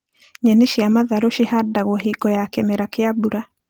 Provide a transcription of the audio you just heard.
Nyeni cia matharũ cihandagwo hingo ya kĩmera kĩa mbura